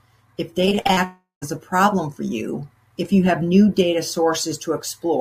If data access is a problem for you, if you have new data sources to explore,